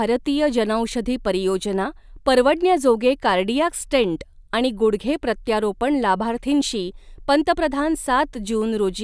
भारतीय जनौषधी परियोजना, परवडण्याजोगे कार्डिॲक स्टेंट आणि गुडघे प्रत्यारोपण लाभार्थींशी पंतप्रधान सात जून रोजी